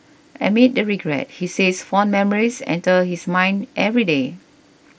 amid the regret he says fond memories enter his mind every day